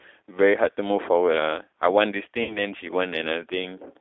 very hard to move forward la I want this thing then she want another thing